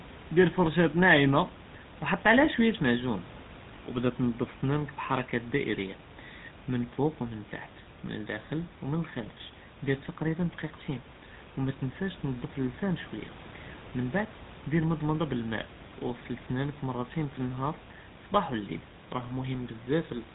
דיר פרשאה נעמָה، תחט עליה שוִיָה מעג׳ון، וולית תנְדף אסנאנכּ בּחַרכּאת דָאירִיָה، מלפוק ומלתחת، מדָאכּל ומלְחָארג׳، דיר תַקרִיבַּן דקִיקְתין، וְמתנסאש תנְדף לסאן שוִיָה، מנבּעד דיר מצְמצָה בּלמא، וְעְסל סנכּ מַרְתין לנהאר צבּאח וליל، ראה מֻהם בּזאף